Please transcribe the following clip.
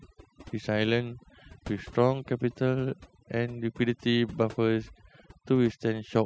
resilient with strong capital and liquidity buffers to withstand shock